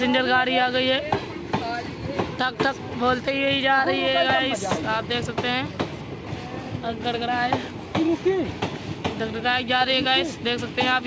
passenger गाड़ी आ गई है ठक ठक बोलते ही यही जा रही है आप देख सकते हैं गड़गड़ा है ढकढकाए जा रहे गाइस देख सकते हैं आप